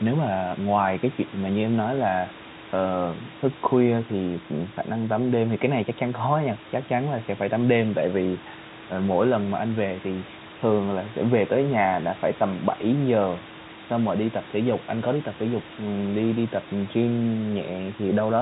nếu mà ngoài cái chuyện mà như em nói là ờ, thức khuya thì khả năng tắm đêm thì cái này chắc chắn có nha chắc chắn là sẽ phải tắm đêm tại vì ờ, mỗi lần mà anh về thì thường là sẽ về tới nhà đã phải tầm bảy giờ xong rồi đi tập thể dục anh có đi tập thể dục ừ, đi đi tập gym nhẹ thì đâu đó